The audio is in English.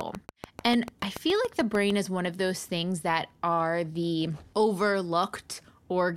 And I feel like the brain is one of those things that are the overlooked organ